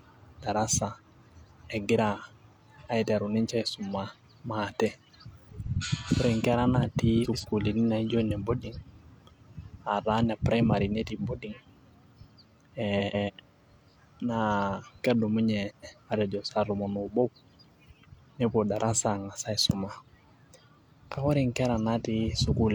darasa egira ninche aiteru aisoma maata. Oore inkera natii isukuulini naijo iine boarding, aah taa iine primary[cs[ netii boarding, naa kedumunye matejo saa tomon oobo, nepuo darasa ang'asa aisoma. Kake oore inkera natii sukuul